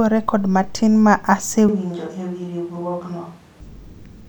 kod matin ma asewinjo ewi riwruogno